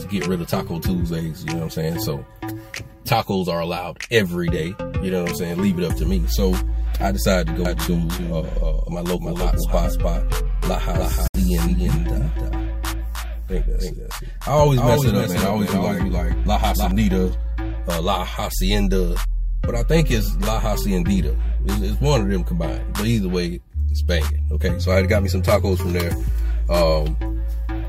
get rid of Taco Tuesdays, you know what I'm saying? So tacos are allowed every day, you know what I'm saying? Leave it up to me. So I decided to go to uh, my local hot spot, La Haciendita. I think that's it. I always mess it up, man. I always be like La Haciendita, uh, La Hacienda, but I think it's La Haciendita. It's, it's one of them combined. But either way, it's banging. Okay, so I got me some tacos from there. Um,